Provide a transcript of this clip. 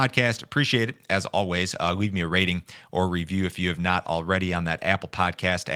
podcast, appreciate it as always. Uh, leave me a rating or review if you have not already on that Apple Podcast